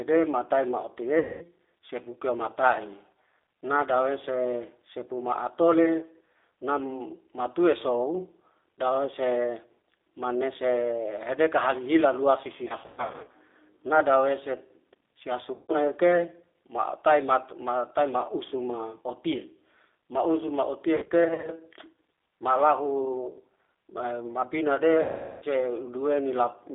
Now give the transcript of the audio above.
hedema matai maotiey sepukema mata'i nada wese sepu ma'atole nam matue souw dawese manese hedeka hali hila luasi sihasuana, na dawese siasuhana eke ma utai ma usuma otin, ma usuma otin ke ma lahu malahu mapinade akuse dweni lap